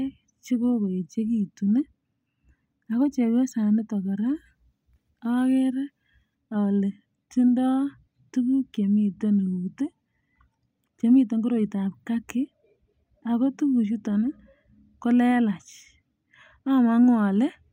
chekokoyechekitun ii ago chepyosaniton koraa agere ale tindoo tuguk chemiten out chemiten koroitoo ab kaki ago tuguk ichuton kolelach amangu ale